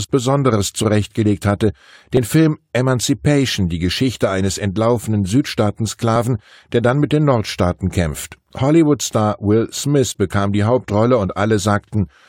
Besonderes zurechtgelegt hatte, den Film Emancipation, die Geschichte eines entlaufenen Südstaatensklaven, der dann mit den Nordstaaten kämpft. Hollywood-Star Will Smith bekam die Hauptrolle und alle sagten,